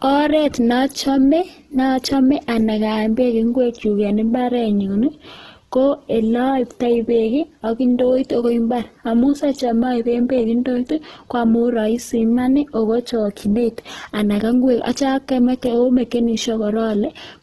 Oret ne achame anegen beek igwekchuk en mbarenyun ii, ko ele oibtoi beek ii ak ndooit agoi mbar. Amun si achame oiben beek ndooit ii ko amun roisi iman ii ago chokinet anaga ngwek. Ameken sure kora ale